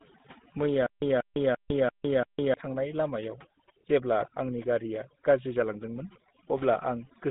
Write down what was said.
मैया थांनाय लामायाव जेब्ला आंनि गारिआ गाज्रि जालांदोंमोन अब्ला आं